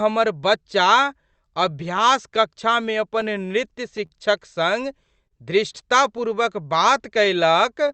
हमर बच्चा अभ्यास कक्षामे अपन नृत्य शिक्षक सङ्ग धृष्टतापूर्वक बात कएलक